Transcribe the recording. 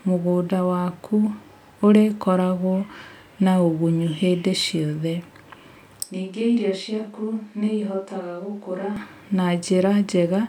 mugũnda waku ũrkoragwo na ũgunyu hĩndĩ ciothe. Ningĩ irio ciaku nĩ ihotaga gũkũra na njĩra njega